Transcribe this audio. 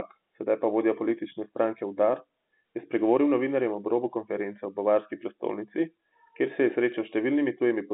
sedaj pa vodja politične stranke Udar je spregovoril novinarjem ob robu konference v bavarski prestolnici, kjer se je srečal s številnimi tujimi